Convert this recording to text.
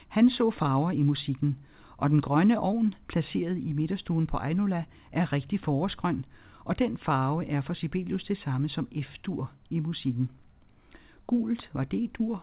Han så farver i musikken, og den grønne ovn, placeret i midterstuen på Ejnola, er rigtig forårsgrøn, og den farve er for Sibelius det samme som F-dur i musikken. Gult var D-dur,